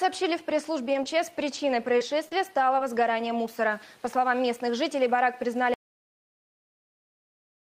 сообщили в пресс-службе МЧС, причиной происшествия стало возгорание мусора. По словам местных жителей, барак признали